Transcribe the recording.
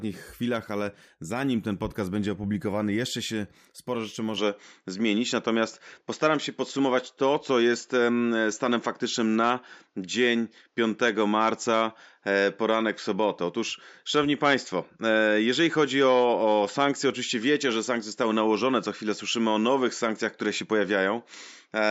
chwilach, ale zanim ten podcast będzie opublikowany, jeszcze się sporo rzeczy może zmienić. Natomiast postaram się podsumować to, co jest stanem faktycznym na dzień 5 marca, e, poranek w sobotę. Otóż, szanowni państwo, Państwo, e, jeżeli chodzi o, o, sankcje, oczywiście wiecie, że sankcje zostały nałożone, co chwilę słyszymy o nowych sankcjach, które się pojawiają.